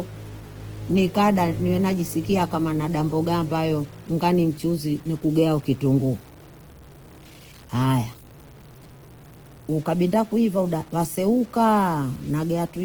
nikada niwe najisikia kama nadambogamba ayo, engawa ni mchuzi nikugeiao kitunguu, haya ukabinda kuiva huda waseuka, nagea tui